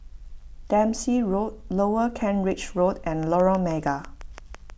Dempsey Road Lower Kent Ridge Road and Lorong Mega